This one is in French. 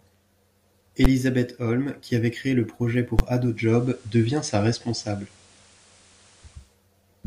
Elisabeth Holm, qui avait créé le projet pour Ados Job, devient sa responsable.